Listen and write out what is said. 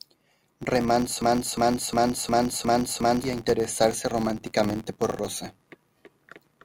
Remanso y a interesarse románticamente por Rosa.